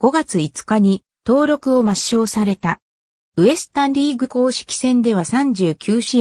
5月5日に登録を抹消された。ウエスタンリーグ公式戦では39試